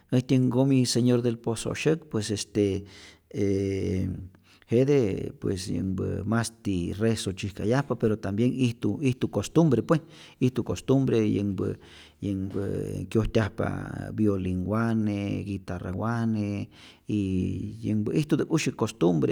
äjtyä nkomi señor del pozo' syäk, pues este ee jete pues yänhpä masti rezo tzyäjkayajpa, pero tambien ijtu ijtu costumbre pues ijtu costumbre yänhpä yänhpä kyojtyajpa violinh wane, guitarra wane y yänhpa ijtutä'k usyäk costumbre,